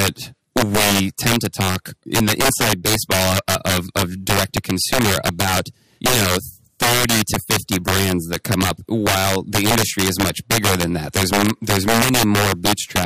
that we tend to talk in the inside baseball of, uh, of, of direct to consumer about, you know, 30 to 50 brands that come up while the industry is much bigger than that there's there's many more bootstrapped